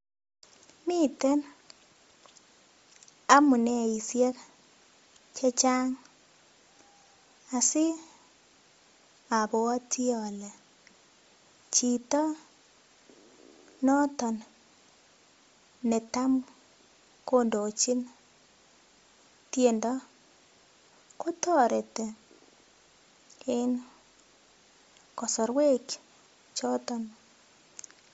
Miten amuneisiek chechang asiobwoti ole chito noton netam kondochin tiendo kotoreti en kosorwek choton